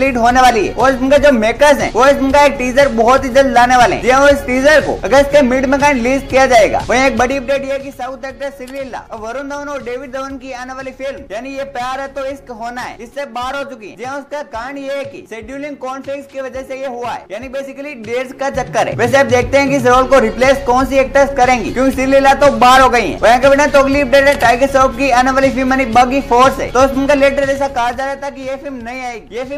complete होने वाली है और इस फिल्म का जो मेकर्स है वो इस फिल्म का एक टीजर बहुत ही जल्द लाने वाले हैं जी इस टीजर को अगस्त के मिड में रिलीज किया जाएगा वही एक बड़ी अपडेट ये कि साउथ एक्टर सिरियला और वरुण धवन और डेविड धवन की आने वाली फिल्म यानी ये प्यार है तो इश्क होना है इससे बाहर हो चुकी है उसका कारण ये है की शेड्यूलिंग कॉन्फ्लिक्ट की वजह ऐसी ये हुआ है यानी बेसिकली डेट्स का चक्कर है वैसे आप देखते हैं की इस रोल को रिप्लेस कौन सी एक्टर्स करेंगी क्योंकि सिरियला तो बाहर हो गई है बिना तो अगली अपडेट है टाइगर श्रॉफ की आने वाली फिल्म यानी बगी फोर्स है तो उस लेटर ऐसा कहा जा रहा था की ये फिल्म नहीं आएगी ये